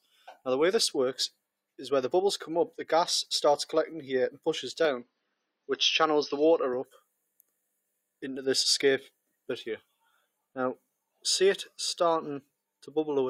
Now the way this works is where the bubbles come up, the gas starts collecting here and pushes down, which channels the water up into this escape bit here. Now, see it starting to bubble